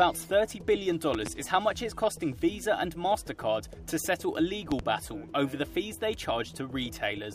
About $30 billion is how much it's costing Visa and MasterCard to settle a legal battle over the fees they charge to retailers.